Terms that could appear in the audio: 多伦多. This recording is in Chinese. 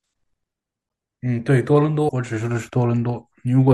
嗯，对，多伦多，我指说的是多伦多。你如果